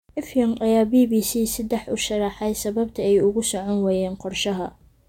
Effiong ayaa BBC Saddex u sharraxay sababta ay ugu socon waayeen qorshaha.